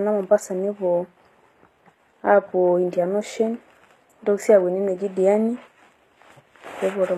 Mombasa neepuo aapuo Indian Ocean, nitoki sii apuo ene neji Diani, nepuo